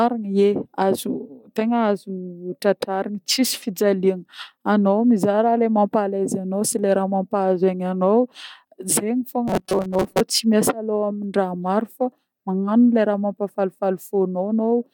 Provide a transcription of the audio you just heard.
yeuh azo tegna azo tratrarina tsisy fijaliagna. Anô mizaha raha le mampaha à l'aise anô sy le raha mampahazo egnanô zegny fogna atônô fô tsy miasa loha amin'ny raha maro fô magnano le raha mampahafalifaly fônô anô